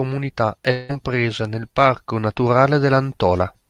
comunità è compresa nel Parco Naturale dell'Antola.